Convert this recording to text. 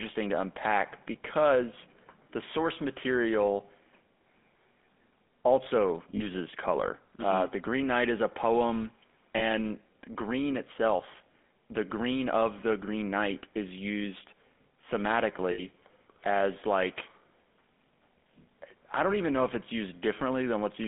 interesting to unpack because the source material also uses color. Uh, mm-hmm. Uh, the Green Knight is a poem, and green itself, the green of the Green Knight, is used thematically as like. I don't even know if it's used differently than what's used